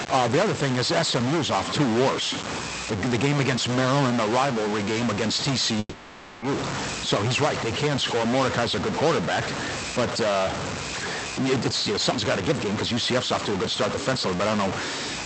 Uh, the other thing is SMU is off two wars, the, the game against Maryland, the rivalry game against TCU. So he's right; they can score. Mordecai's a good quarterback, but uh, it, it's you know, something's got to give game because UCF's off to a good start defensively. But I don't know.